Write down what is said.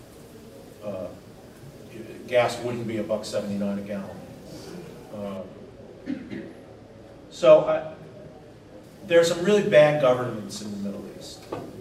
Uh, gas wouldn't be a buck 79 a gallon. Uh, so there are some really bad governments in the Middle East.